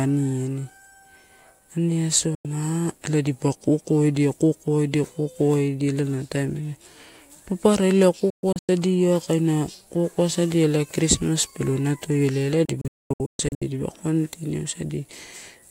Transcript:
aniani. Ani asoma ela dipa kokoa edia kaina kokoasadia ela kristmas pelo natodia ela, ela dipa lauwasadia dipa continusadia.